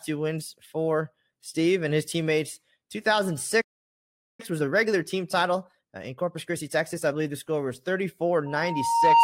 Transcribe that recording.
two wins for Steve and his teammates. 2006 was the regular team title in Corpus Christi, Texas. I believe the score was 34 96,